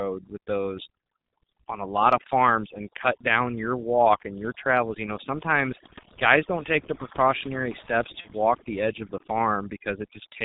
road with those on a lot of farms and cut down your walk and your travels. You know, sometimes guys don't take the precautionary steps to walk the edge of the farm because it just